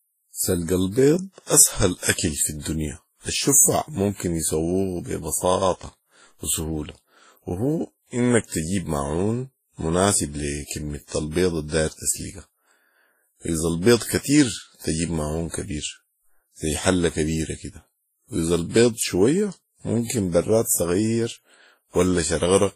سلق البيض اسهل اكل في الدنيا الشفع ممكن يسوهو بي بساطه وسهوله، وهو انك تجيب ماعون مناسب لكمية البيض الداير تسلقها ،اذا البيض كتير تجيب ماعون كبير ذي حله كبيره كده واذا البيض شويه ممكن براد صغير ولا شرغرغ